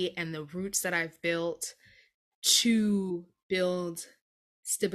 and the roots that I've built to build